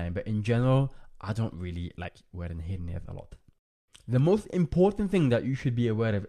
but in general, I don't really like wearing hearing aids a lot. The most important thing that you should be aware of